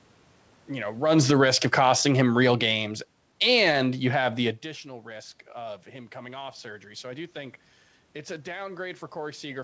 you know, runs the risk of costing him real games. And you have the additional risk of him coming off surgery. So I do think it's a downgrade for Corey Seager